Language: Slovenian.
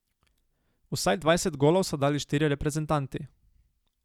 Vsaj dvajset golov so dali štirje reprezentanti.